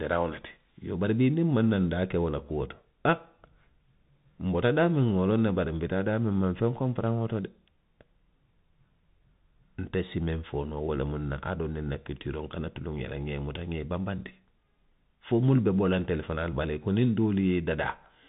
le ti. Iyoo, bari bii, niŋ nmaŋ naa ndaa ke wo to, a. nbota daamiŋ, nŋa wo loŋ ne, bari nbi taa daamiŋ maŋ feŋ konparaŋ woto de. Nte si miŋ fo noo. wo lemu nna aadoo niŋ nna kilitiiroo, nkana tuluŋ i la. Nŋa i muta, nŋa i banbanndi fo muunu be bo la ntelu fanaalu bala, i ko niŋ doolu ye i dadaa.